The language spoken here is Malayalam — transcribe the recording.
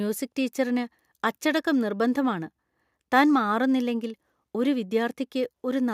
മ്യൂസിക് ടീച്ചറിന് അച്ചടക്കം നിര്‍ബന്ധമാണ്, താൻ മാറുന്നില്ലെങ്കിൽ ഒരു വിദ്യാർത്ഥിക്ക് ഒരു